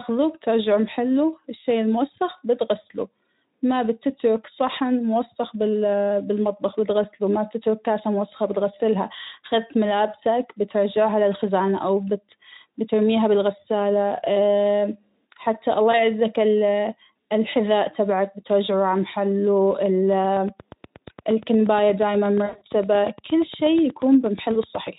تاخذه بترجه محله الشيء الموسخ بتغسله ,ما بتترك صحن موسخ بالمطبخ بتغسله ،ما بتترك كاسة وسخة بتغسلها ،خدت ملابسك بترجعها للخزانة أو بت بترميها بالغسالة حتى الله يعذك الحذاء تبعك بترجعوا عامحله ال، الكنباية دائماً مرتبة كل شيء يكون بمحله الصحيح.